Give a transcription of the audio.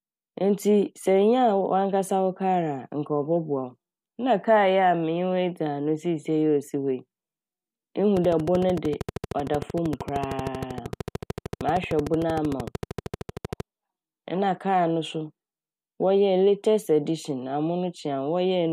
ntsi sɛ inyaa wankasa wo kar a anka ɔbɔboa wo. Nna kar yi a menye wo ridzi ano siesiera osi hɔ yi, ihu dɛ bo ne de ɔda famu koraa a. Mahwɛ bo no ama wo na kar no so wɔyɛɛ no "latest edition" amon kyeaaw. Wɔyɛɛ no